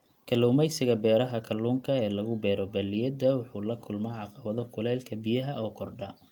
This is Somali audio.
Kalluumaysiga beeraha kalluunka ee lagu beero balliyada wuxuu la kulmaa caqabado kuleylka biyaha oo kordha.